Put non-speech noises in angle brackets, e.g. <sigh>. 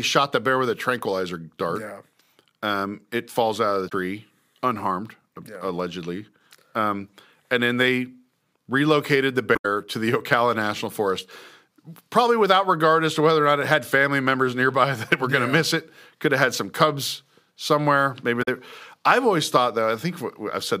shot the bear with a tranquilizer dart. Yeah, um, it falls out of the tree unharmed, yeah. allegedly, um, and then they relocated the bear to the Ocala National Forest probably without regard as to whether or not it had family members nearby <laughs> that were going to yeah. miss it. Could have had some Cubs somewhere. Maybe they. I've always thought though. I think I've said